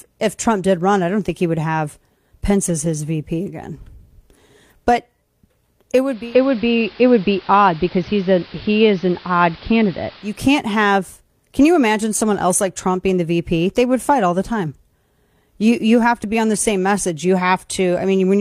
if Trump did run, I don't think he would have Pence as his VP again. But it would be it would be odd because he's a he is an odd candidate. You can't have. Can you imagine someone else like Trump being the VP? They would fight all the time. You you have to be on the same message. You have to. I mean, when